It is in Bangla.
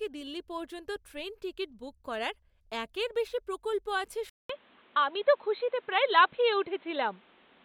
দিল্লি পর্যন্ত ট্রেন টিকিট বুক করার একের বেশী বিকল্প আছে শুনে আমি তো খুশিতে প্রায় লাফিয়ে উঠেছিলাম।